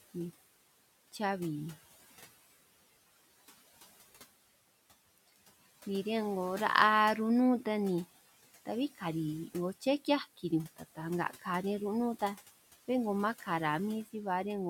ni chabi ni riñan 'ngo ra'a runún ta ni tabí kari 'ngo chekeaj kiriñunj ta ta'nga ka riñan ru'nún ta, bé 'ngo man kara min si ba riñan 'ngo